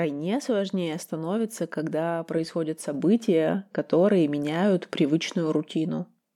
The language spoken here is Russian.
Втройне сложнее становится, когда происходят события, которые меняют привычную рутину.